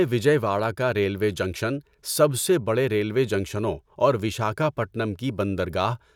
وجئے واڑہ کا railway junction سب سے بڑے ریلوے جنکشنوں اور وشاکھاپٹنم کی بندرگاہ